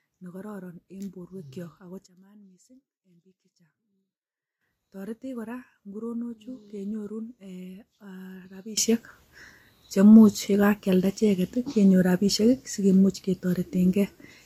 kokaroron en borwekyok amun chamat missing i,toretech kora inguronochu kenyoruun rabisiek cheumuch ibakialdaa icheget kenyor rabisiek sikemuch kotoreten gee